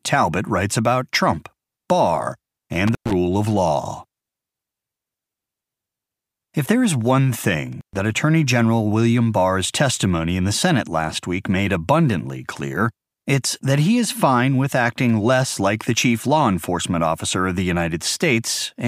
Talbot writes about Trump, Barr, and rule of law. If there is one thing that Attorney General William Barr's testimony in the Senate last week made abundantly clear, it's that he is fine with acting less like the chief law enforcement officer of the United States